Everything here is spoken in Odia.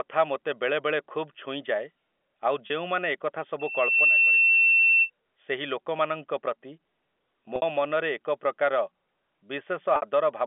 କଥା ମୋତେ ବେଳେବେଳେ ଖୁବ୍ ଛୁଇଁଯାଏ ଆଉ ଯେଉଁମାନେ ଏକଥା ସବୁ କଳ୍ପନା କରିଥିଲେ ସେହି ଲୋକମାନଙ୍କ ପ୍ରତି ମନରେ ଏକ ପ୍ରକାର ବିଶେଷ ଆଦର ଭାବ